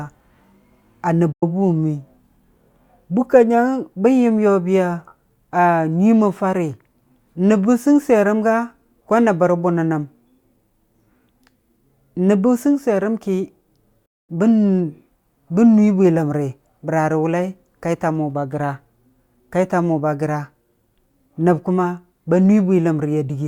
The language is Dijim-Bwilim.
nəb buuwʊnu, Bukka nyangngəng bən yəm yobiya nyui mən Fari, n'nəb bə sɨng swiyerəm ga, ko nəb bə rə bʊnənnəm, n'nəb bə sɨng swiyerəm ki, bən- bən nuii bwiləmri, bəra rə wʊllai, kaita mʊ ba gəra, kaita mʊ ba gəra, nəb kuma ba nuii bwiləriya